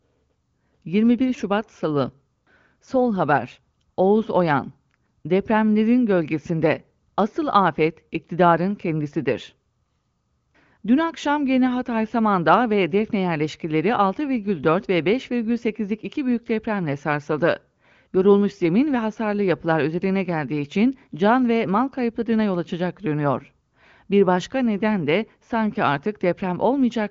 21 Şubat Salı Sol Haber Oğuz Oyan Depremlerin gölgesinde asıl afet iktidarın kendisidir. Dün akşam gene Hatay Samandağ ve Defne yerleşkileri 6,4 ve 5,8'lik iki büyük depremle sarsıldı. Yorulmuş zemin ve hasarlı yapılar üzerine geldiği için can ve mal kayıplarına yol açacak görünüyor. Bir başka neden de sanki artık deprem olmayacakmış